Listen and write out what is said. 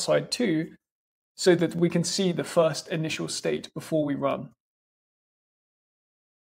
outside too, so that we can see the first initial state before we run.